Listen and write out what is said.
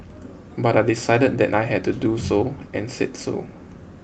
but I decided that I had to do so and said so